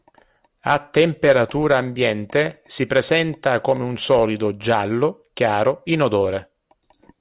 A temperatura ambiente si presenta come un solido giallo chiaro inodore.